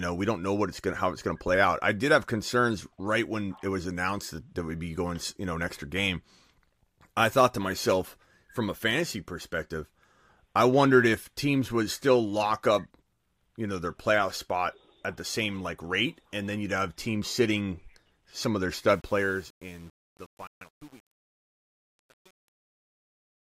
know, we don't know what it's gonna how it's gonna play out. I did have concerns right when it was announced that, that we'd be going, you know, an extra game. I thought to myself, from a fantasy perspective, I wondered if teams would still lock up, you know, their playoff spot at the same like rate, and then you'd have teams sitting some of their stud players in the final two weeks of the season, which I think could still happen if